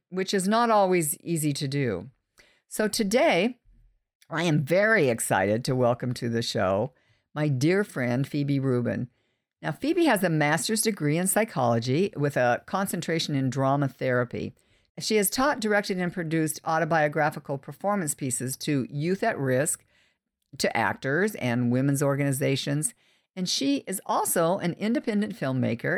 which is not always easy to do. So today, I am very excited to welcome to the show my dear friend, Phoebe Rubin. Now, Phoebe has a master's degree in psychology with a concentration in drama therapy. She has taught, directed, and produced autobiographical performance pieces to youth at risk, to actors and women's organizations. And she is also an independent filmmaker